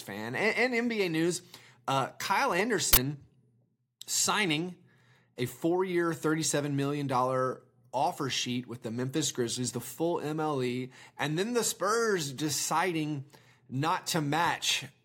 fan and, and NBA news uh, Kyle Anderson signing a four year, $37 million offer sheet with the Memphis Grizzlies, the full MLE, and then the Spurs deciding not to match.